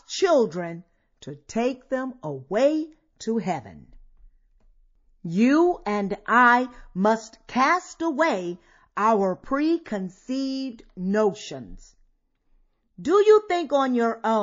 children to take them away to heaven. You and I must cast away our preconceived notions. Do you think on your